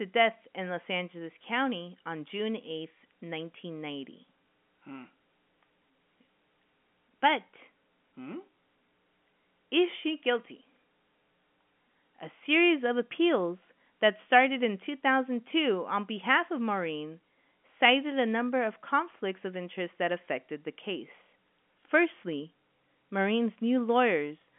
to death in Los Angeles County on June 8, 1990. Hmm. But hmm? Is she guilty? A series of appeals that started in 2002 on behalf of Maureen cited a number of conflicts of interest that affected the case. Firstly, Maureen's new lawyers